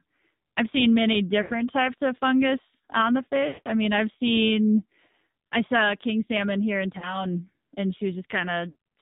I've seen many different types of fungus on the fish. I mean, I've seen, I saw a king salmon here in town and she was just kind of